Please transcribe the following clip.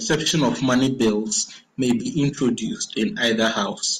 exception of money bills, may be introduced in either House.